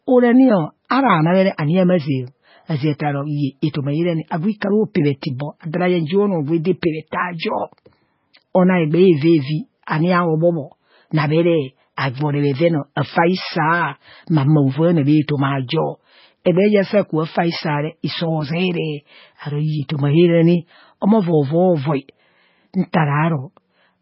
Orani o, ara anamere ani ama zeng o. Ozaa ataro etoma hara ni. Agwo ika ro opee atibho adara yeng jo onoo je daa pee ataa ajo ana egbee avavi ani hao bub ọ namere agwome bheven ọ afaa hisaa maa humo aovaana bha etoma ajo egbee ja saa kubha ta hisaare hiso hozeree, aro iye etoma hạra ni homo vovovai nta ra ro